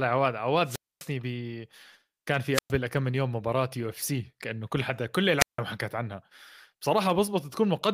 عواد عواد ب كان في قبل كم من يوم مباراه يو اف سي كانه كل حدا كل العالم حكت عنها بصراحه بزبط تكون مقدم